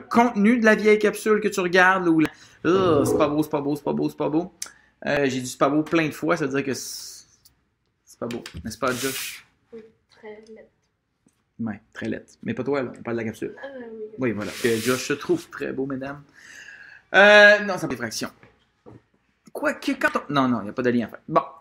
contenu de la vieille capsule que tu regardes ou la Ah, c'est pas beau, c'est pas beau, c'est pas beau, c'est pas beau. Euh, j'ai dit c'est pas beau plein de fois, ça veut dire que c'est pas beau. N'est-ce pas, Josh? Oui, très net. Ouais, très net. Mais pas toi, là. On parle de la capsule. Ah, oui. oui. voilà. Parce que Josh se trouve très beau, mesdames. Euh, non, ça n'a pas les fractions. Quoique, quand on... Non, non, il n'y a pas de lien en fait. Bon,